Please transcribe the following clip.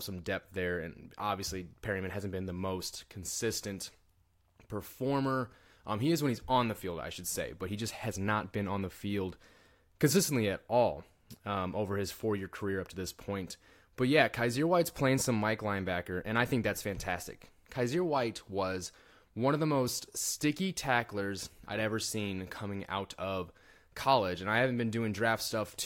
some depth there. And obviously, Perryman hasn't been the most consistent performer um, he is when he's on the field, I should say, but he just has not been on the field consistently at all um, over his four year career up to this point. But yeah, Kyzir White's playing some Mike linebacker, and I think that's fantastic. Kyzir White was one of the most sticky tacklers I'd ever seen coming out of college. And I haven't been doing draft stuff